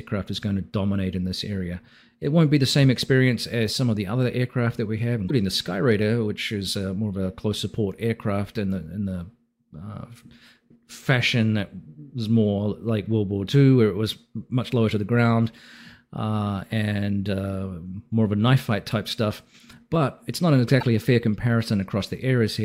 aircraft is going to dominate in this area. It won't be the same experience as some of the other aircraft that we have, including the Skyraider, which is uh, more of a close support aircraft in the, in the uh, fashion that was more like World War II, where it was much lower to the ground uh, and uh, more of a knife fight type stuff. But it's not exactly a fair comparison across the areas